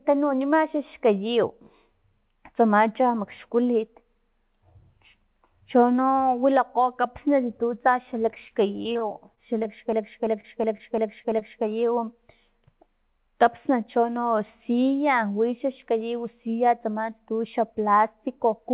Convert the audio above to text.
tanunima xa xkayiw, tsaman chamakxkulit, chono wilakgo kapsnat- t tsa xalakxkayiw, xalakxkayiw kapsnat cho- n silla wi xaxkayiw silla, tsama tu xa plastic,